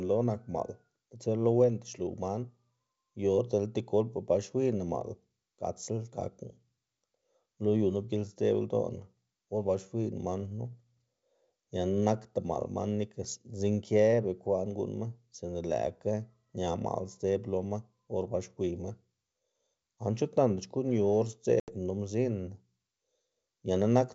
lo nak maꞌl, bitser lo wenda xluꞌw man, yu or dele tigolpa ba xwiyná maꞌl gatsla g̲akná lo yu nup gilsdzeꞌb ldoꞌná or ba xwiyná man knu, ñana nakda maꞌl man nika zinkë bekwaꞌn guꞌnnma sinda lëꞌkga ña maꞌl sdzeb loma or ba xwiyma. Gana chut nanda xkuꞌn yu or sdzeꞌbná lo mzinna ñana nakda